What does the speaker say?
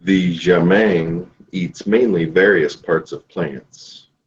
The siamang eats mainly various parts of plants.